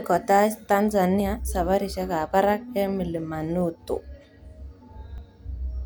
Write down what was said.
kotai Tanzania safarisiek ab parak eng milamanoto.